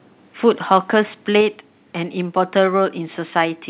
food hawkers played an important role in society